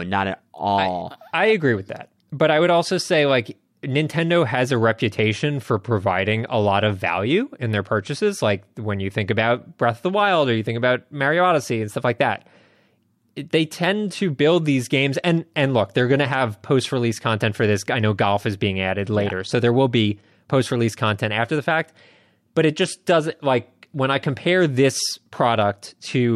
not at all. I, I agree with that, but I would also say like Nintendo has a reputation for providing a lot of value in their purchases. Like when you think about Breath of the Wild or you think about Mario Odyssey and stuff like that they tend to build these games and and look they're going to have post release content for this i know golf is being added later yeah. so there will be post release content after the fact but it just doesn't like when i compare this product to